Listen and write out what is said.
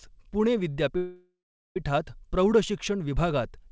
पुणे विद्यापीठात प्रौढशिक्षण विभागात